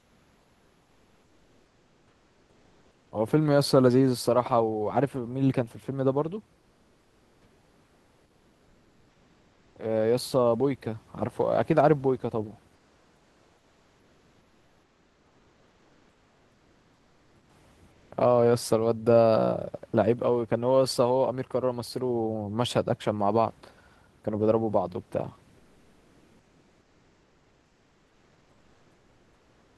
هو فيلم يسا لذيذ الصراحة وعارف مين اللي كان في الفيلم ده برضو آه يسا بويكا عارفه أكيد عارف بويكا طبعا اه يسا الواد ده لعيب قوي كان هو يسا هو أمير كرارة مثلوا مشهد أكشن مع بعض كانوا بيضربوا بعض وبتاع